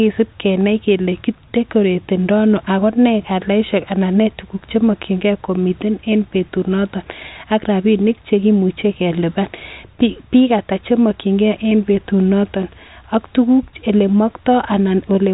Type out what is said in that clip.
kendai kele kidekoretedai ano. AK ne kalaishek eng betunotok AK rabinik cheimuchei kelipan AK bik ata che mmakchingei eng betunotok AK tukuk ale